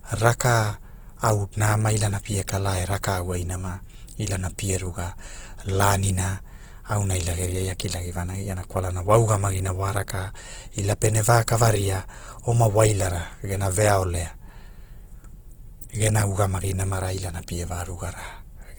Raka au nama ilana pia kala e rakau ai nama, ilana pie ruga, lanina auna ila geriai a kilagi vanagiana kwalana wa ugamagina wa raka ila pene va kavaria oma wailara gena veaolea, gena ugamagi namara ilana pie va rugara,